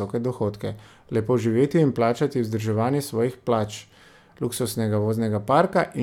visoke dohodke, lepo živeti in plačati vzdrževanje svojih palač, luksuznega voznega parka